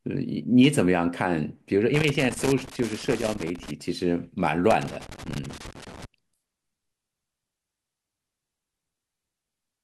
呃你你怎么样看？比如说，因为现在搜就是社交媒体其实蛮乱的，嗯